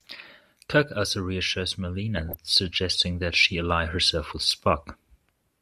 Kirk also reassures Marlena suggesting that she ally herself with Spock.